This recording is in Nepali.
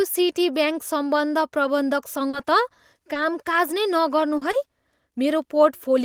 सिटीब्याङ्क सम्बन्ध प्रबन्धकसँग त कामकाज नै नगर्नु है! मेरो पोर्टफोलियोको